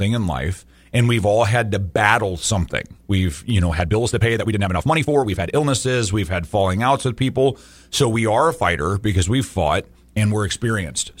in life and we've all had to battle something. We've, you know, had bills to pay that we didn't have enough money for. We've had illnesses, we've had falling outs with people. So we are a fighter because we've fought and we're experienced.